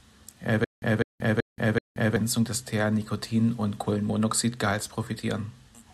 Er wird Begrenzung des Teer, Nikotinund Kohlenmonoxidgehalts profitieren.